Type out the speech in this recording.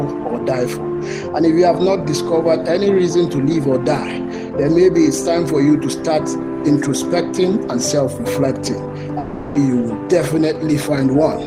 or die for. And if you have not discovered any reason to live or die, then maybe it's time for you to start introspecting and self reflecting. you will definitely find one.